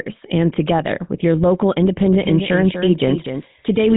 years, and together with your local independent insurance agent, today we